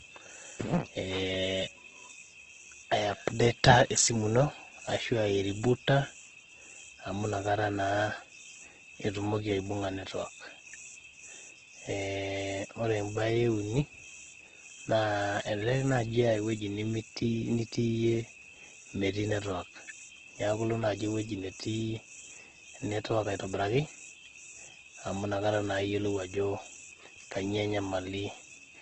eh aipdeta esimu ino ashu airibuuta amu inakata naa etumoki aibunga network eh wore ebae eeuni elelek naaji ah ewueji nitii iyie metii network neaku ilo naaji ewueji netii network aitobiraki amu inakata naa iyielou ajo kainyioo enyamali